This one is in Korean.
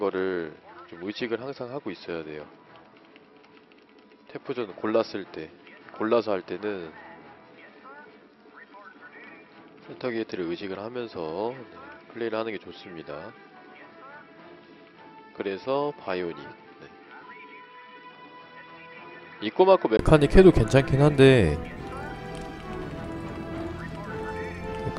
거를 좀 의식을 항상 하고 있어야 돼요 테프전 골랐을 때 골라서 할 때는 센터 게이트를 의식을 하면서 네, 플레이를 하는 게 좋습니다. 그래서 바이오닉 네. 이꼬마코 메카닉 해도 괜찮긴 한데